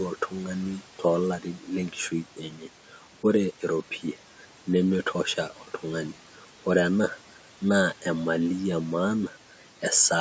oltungani toolarin lenkishui enye. ore eropiyia na mitosha oltungani ore ena naa emali emaana.